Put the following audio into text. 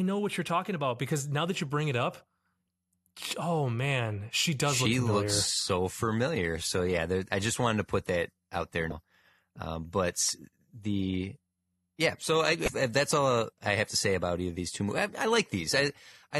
know what you're talking about because now that you bring it up, oh man, she does. She look looks so familiar. So yeah, there, I just wanted to put that out there now. Um, but the yeah, so I, if, if that's all I have to say about either of these two movies. I, I, like these. I I